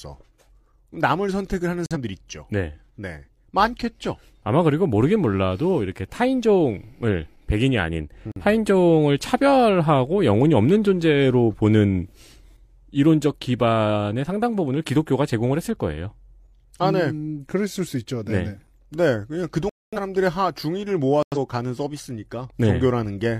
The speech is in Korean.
남을 선택을 하는 사람들이 있죠. 네. 네. 많겠죠. 아마 그리고 모르긴 몰라도 이렇게 타인종을 백인이 아닌 음. 타인종을 차별하고 영혼이 없는 존재로 보는 이론적 기반의 상당 부분을 기독교가 제공을 했을 거예요. 아, 네. 음, 그랬을 수 있죠. 네네. 네. 네. 네, 그냥 그 동네 사람들의 하, 중의를 모아서 가는 서비스니까. 네. 종교라는 게.